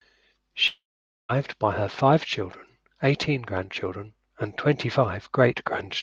She survived by her five children, eighteen grandchildren and twenty-five great-grandchildren.